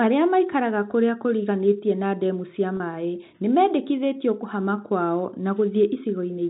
arĩa maikaraga kũrĩa kũriganĩtie na ndemu cia maĩ nĩmendĩkithĩtio kũhama kwao na gũthiĩ icigo-inĩ